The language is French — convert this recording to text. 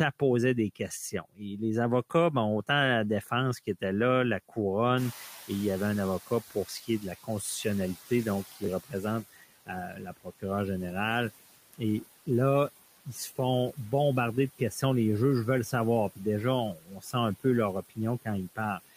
posait des questions. Et les avocats, bon, ben, autant la défense qui était là, la couronne, et il y avait un avocat pour ce qui est de la constitutionnalité, donc qui représente euh, la procureure générale. Et là, ils se font bombarder de questions, les juges veulent savoir. Puis déjà, on, sent un peu leur opinion quand ils parlent.